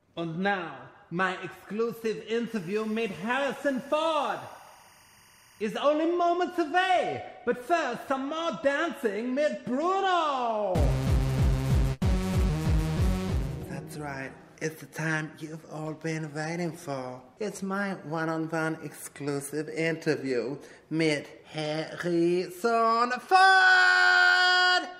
And now, my exclusive interview with Harrison Ford is only moments away. But first, some more dancing with Bruno. right. It's the time you've all been waiting for. It's my one-on-one exclusive interview with Harrison Ford!